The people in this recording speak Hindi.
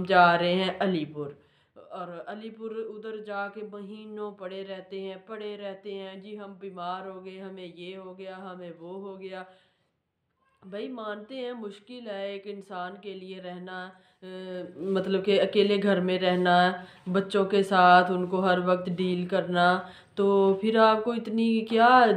जा रहे हैं अलीपुर और अलीपुर उधर जा के महीनों पड़े रहते हैं पड़े रहते हैं जी हम बीमार हो गए हमें ये हो गया हमें वो हो गया भाई मानते हैं मुश्किल है एक इंसान के लिए रहना आ, मतलब कि अकेले घर में रहना बच्चों के साथ उनको हर वक्त डील करना तो फिर आपको इतनी क्या